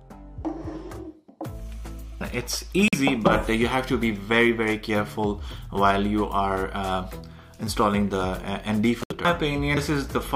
it's easy but you have to be very very careful while you are uh, installing the uh, ND filter. In my opinion, this is the